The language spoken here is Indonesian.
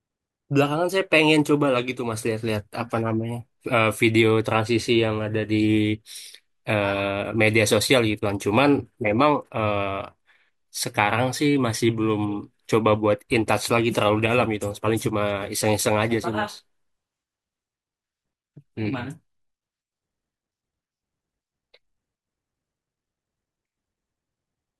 Belakangan saya pengen coba lagi tuh mas lihat-lihat apa namanya eh, video transisi yang ada di eh, media sosial gitu kan. Cuman memang eh, sekarang sih masih belum coba buat in touch lagi terlalu dalam gitu mas. Paling cuma iseng-iseng aja sih mas. Mm.